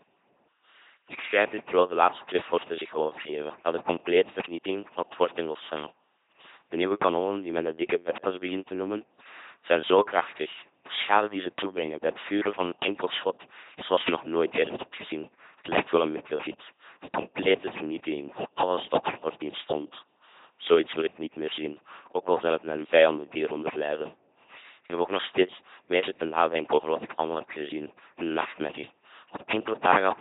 Ik schrijf dit terwijl de laatste twee forten zich overgeven, na de complete vernietiging van het fort in Lausanne. De nieuwe kanonnen, die men de dikke Bertas begint te noemen, zijn zo krachtig. De schade die ze toebrengen bij het vuren van een enkel schot is zoals je nog nooit eerder hebt gezien. Het lijkt wel een meteoriet. De complete vernietiging van alles dat er voordien stond. Zoiets wil ik niet meer zien, ook al zijn het mijn vijanden die eronder lijden. Ik heb ook nog steeds meer zitten nadenken over wat ik allemaal heb gezien. Een nachtmerrie. Wat enkele dagen had